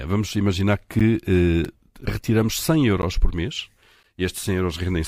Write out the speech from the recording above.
Vamos imaginar que eh, retiramos 100 euros por mês. Estes 100 euros rendem